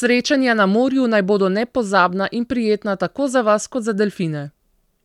Srečanja na morju naj bodo nepozabna in prijetna tako za vas kot za delfine.